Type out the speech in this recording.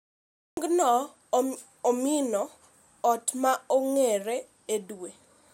no omino ot ma oger e dwe